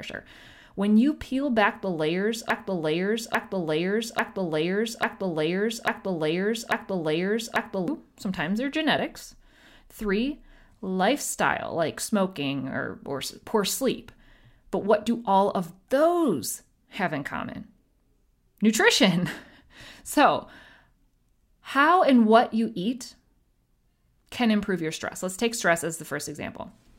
pressure, when you peel back the layers of Two, sometimes they're genetics. Three, lifestyle like smoking or, or poor sleep. But what do all of those have in common? Nutrition. So, how and what you eat can improve your stress. Let's take stress as the first example.